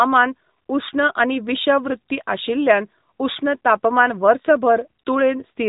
हवामान उश्ण आनी विषव वृत्तीय आशिल्ल्यान उश्ण तापमान वर्सभर तुळेन स्थिर